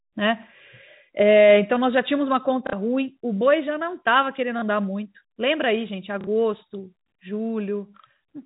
né? É, então nós já tínhamos uma conta ruim, o boi já não estava querendo andar muito. Lembra aí, gente, agosto, julho, não